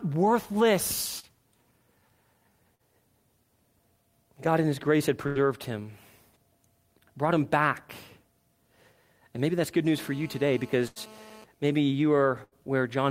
worthless. God, in His grace, had preserved him, brought him back. And maybe that's good news for you today because maybe you are where John